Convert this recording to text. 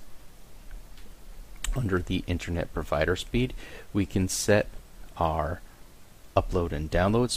Under the internet provider speed, we can set our upload and download